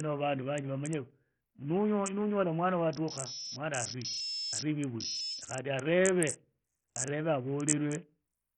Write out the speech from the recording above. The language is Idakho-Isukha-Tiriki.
na bandu bamanye ni uyola mwana wadukha mwna arie arie bibuli na khandi arebe amanye